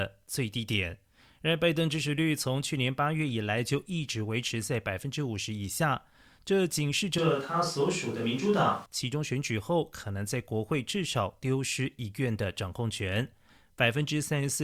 最低点。然而，拜登支持率从去年八月以来就一直维持在百分之五十以下，这警示着他所属的民主党，其中选举后可能在国会至少丢失一院的掌控权。百分之三十四